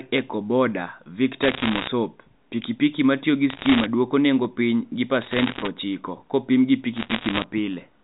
Ecobodaa, Victor Kimosop, pikipiki matiyo gi stima duoko nengo piny gi pasent 90 kopim gi pikipiki mapile.